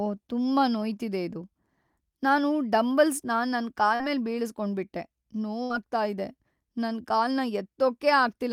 ತುಂಬಾ ನೋಯ್ತಿದೆ ಇದು. ನಾನು ಡಂಬಲ್ಸ್‌ನ ನನ್‌ ಕಾಲ್ಮೇಲ್ ಬೀಳಿಸ್ಕೊಂಡ್‌ಬಿಟ್ಟೆ.. ನೋವಾಗ್ತಾ ಇದೆ. ನನ್ ಕಾಲ್ನ ಎತ್ತೋಕೇ ಆಗ್ತಿಲ್ಲ